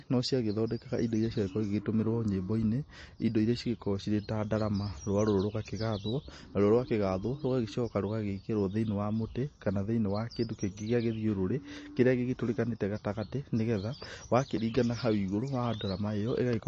nociagĩthondekaga indo iria ciagĩkoragwo igĩgĩtũmĩrwo nyĩmbo-inĩ, indo iria cingĩkorwo ta ndarama, rũa rũrũ rũgagĩgathwo naruo rwagĩgathwo rũgagĩcoka rũgekĩrwo thĩ-inĩ wa mũtĩ kana thĩ-inĩ wa kĩndũ kĩngĩ gĩa gĩthiũrũrĩ, kĩrĩa gĩgĩtũrĩkanĩte gatagatĩ nĩgetha wakĩringa nahau igũrũ wa ndarama ĩyo, ĩgakorwo